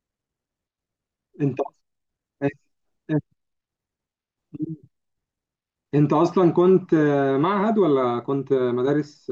انت انت اصلا كنت معهد ولا كنت مدارس